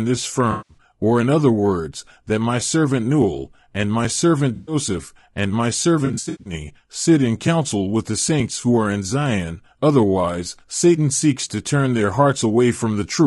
this firm, or in other words, that my servant Newell, and my servant Joseph, and my servant Sidney, sit in council with the saints who are in Zion, otherwise, Satan seeks to turn their hearts away from the truth,